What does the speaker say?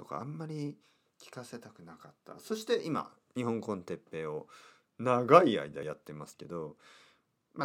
かあんまり聞かせたくなかったそして今日本コンテッペイを長い間やってますけどま